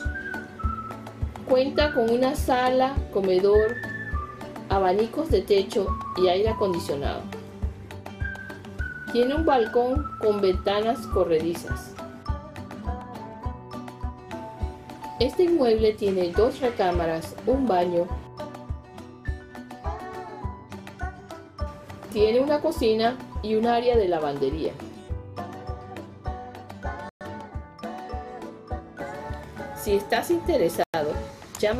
Cuenta con una sala, comedor, abanicos de techo y aire acondicionado. Tiene un balcón con ventanas corredizas. Este inmueble tiene dos recámaras, un baño Tiene una cocina y un área de lavandería. Si estás interesado,